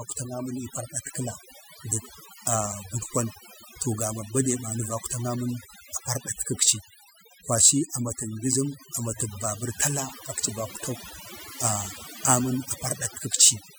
vakwtan amən ii pardatkəla gamag gwari vakwtan amən ii pardat kəla dək gudkwan, to gamak bade bani vakwtan amən pardatkəkci, kwaci amatən ngəzəm, amatən babər taka akci vakwtg amən apardatkəkci